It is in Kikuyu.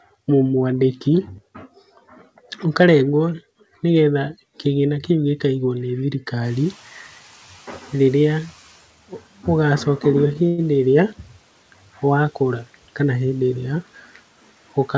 mũmũandĩki, ũkarengwo nĩgetha kĩgĩna kĩu gĩkaigwo nĩ thirikari, ũgacokerio hĩndĩ ĩrĩa wakũra kana hĩndĩ ĩrĩa ũka